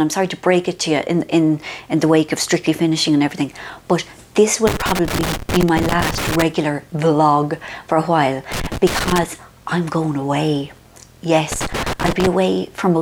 I'm sorry to break it to you in, in, in the wake of strictly finishing and everything, but this will probably be my last regular vlog for a while because I'm going away. Yes, I'll be away for